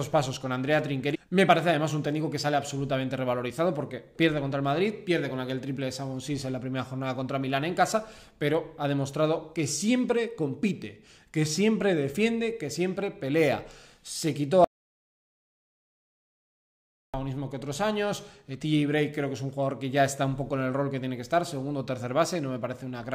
pasos con Andrea Trinqueri me parece además un técnico que sale absolutamente revalorizado porque pierde contra el Madrid, pierde con aquel triple de en la primera jornada contra Milán en casa, pero ha demostrado que siempre compite, que siempre defiende, que siempre pelea. Se quitó protagonismo que otros años, eh, TJ Bray creo que es un jugador que ya está un poco en el rol que tiene que estar, segundo o tercer base, no me parece una gran